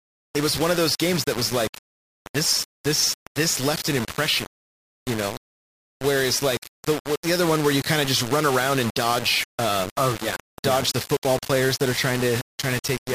it was one of those games that was like this this this left an impression you know Whereas like the the other one where you kind of just run around and dodge, uh, oh yeah, dodge yeah. the football players that are trying to trying to take you